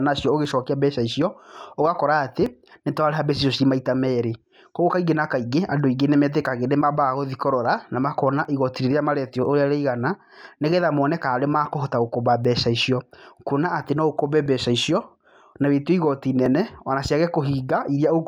nacio ũgĩcokia mbeca icio, ũgakora atĩ, nĩ ta ũrarĩha mbeca icio ci maita meerĩ. Koguo kaingĩ na kaingĩ, andũ aingĩ nĩ metikagia nĩ mambaga gũthi kũrora, na makona igoti rĩrĩa maretio ũrĩa rĩigana, nĩgetha mone kana nĩ makũhota gũkomba mbeca icio. Kuona atĩ no ũkombe mbeca icio, na wĩtio igoti inene, ona ciage kũhinga irĩa